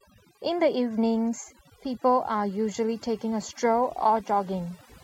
in the evenings people are usually taking a stroll or jogging